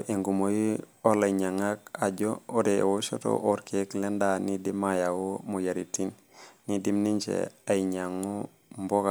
enkumoi oolainyiangak ajo ore eoshoto orkiek lendaa neidim ayau moyiaritin, neidim ninche ainyiang'u mpuka